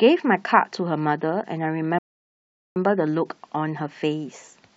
gave my card to her mother and I remember the look on her face